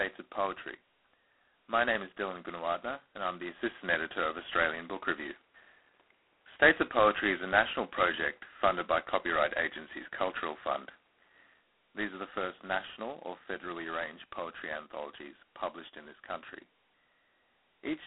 States of Poetry. My name is Dylan Gunawardner, and I'm the assistant editor of Australian Book Review. States of Poetry is a national project funded by Copyright Agency's Cultural Fund. These are the first national or federally arranged poetry anthologies published in this country. Each